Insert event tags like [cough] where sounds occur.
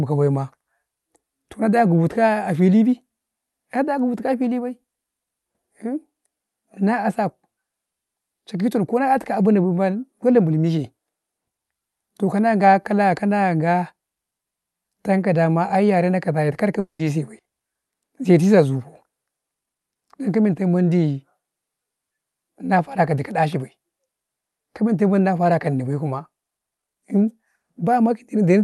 muka bay ma, toh kadaya ka ban kwatiya a fili bi, an ban kwantika afili bii [hesitation] na asa cari caku kona ya tuku obu bay ma, kuma dai bulmu ke, toh kana kala- kalanga, tan ka daama ayy yarena ka kaza bee kar ka guji sai bay, zai ti sai a zoo [hesitation] dan ka mendi nafara ka dikaa ɗaci bay kuma, ka men tai mai mai fara ka Nni bay kuma, [hesitation] ba mamaki dayan